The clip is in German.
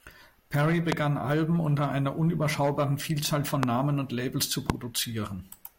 Perry begann Alben unter einer unüberschaubaren Vielzahl von Namen und Labels zu produzieren.